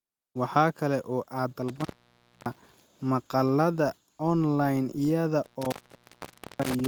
Waxa kale oo aad ka maqaallada onlayn iyada